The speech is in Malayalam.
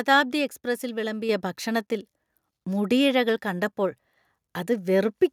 ശതാബ്ദി എക്സ്പ്രസിൽ വിളമ്പിയ ഭക്ഷണത്തിൽ മുടിയിഴകൾ കണ്ടപ്പോൾ അത്